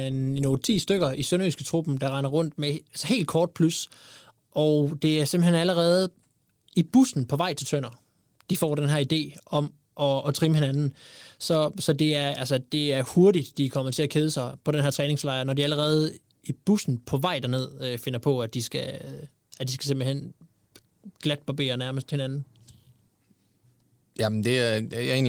en, en 10 stykker i Sønderjyske truppen, der render rundt med altså helt kort plus. Og det er simpelthen allerede i bussen på vej til Tønder, de får den her idé om og, og trimme hinanden. Så, så det, er, altså, det er hurtigt, de kommer til at kede sig på den her træningslejr, når de allerede i bussen på vej derned øh, finder på, at de skal, øh, at de skal simpelthen glat barbere nærmest hinanden. Jamen, det er, jeg er egentlig